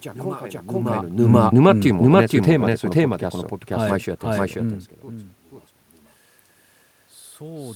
沼じゃあ今回の沼、うんうん、沼っていうものがねそういうテーマでこのポッドキャスト毎週やってるんですけど、はいうん、どうですか沼そう